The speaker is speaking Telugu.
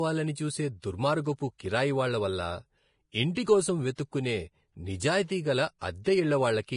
చూసే దుర్మార్గపు కిరాయి వాళ్ళ వల్ల ఇంటి కోసం వెతుక్కునే నిజాయతీగల అద్దెఇళ్ళవాళ్ళకి